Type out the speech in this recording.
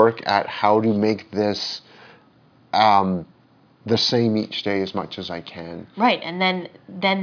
at how to make this um, the same each day as much as I can. Right. And then, then